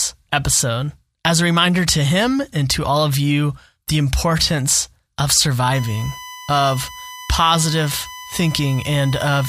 episode as a reminder to him and to all of you the importance of surviving, of positive thinking, and of